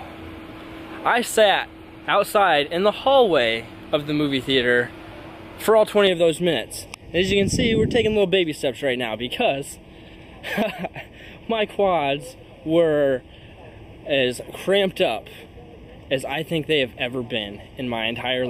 I sat outside in the hallway of the movie theater for all 20 of those minutes. as you can see, we're taking little baby steps right now because my quads were as cramped up as I think they have ever been in my entire